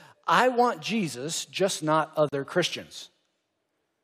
I want Jesus, just not other Christians.